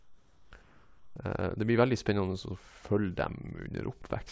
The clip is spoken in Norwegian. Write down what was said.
Det blir veldig spennende å følge dem under oppveksten,